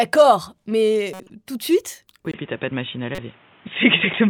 d'accord, mais tout de suite Oui, puis t'as pas de machine à laver. C'est exactement